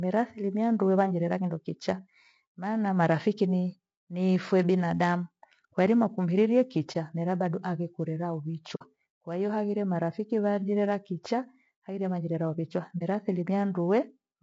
Mira asilimia andu vanjirera kindokicha. Maana marafiki ni- ni fwe binadadamu kwairima kumwiririe kicha mira bado aghekurera uvichwa kwiyo haghire marafiki vanjirera kichaa hagire manjirera kicha mira athilimia andu wee